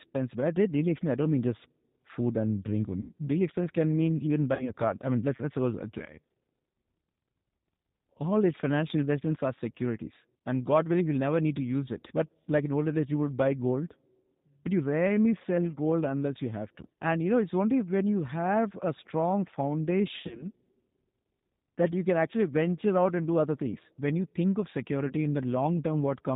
expense, but I say daily expense, I don't mean just food and drink only. Daily expense can mean even buying car. I mean, let's let's suppose. Right. All financial investments are securities, and God willing, you'll never need to use it. But like in olden days, we would buy gold but you rarely sell gold unless you have to. And you know, it's only when you have a strong foundation that you can actually venture out and do other things. When you think of security in the long term, what